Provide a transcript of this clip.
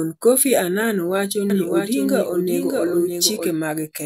Kofi Annan wacho ni Odinga onego oluw chike mag